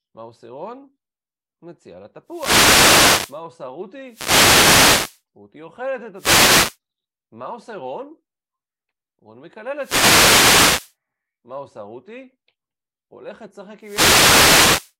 מה עושה רון? מציע לה תפוח. מה עושה רותי? רותי אוכלת את התפוח. מה עושה רון? רון מקלל את רותי. מה עושה רותי? הולכת לשחק עם ילד אחר.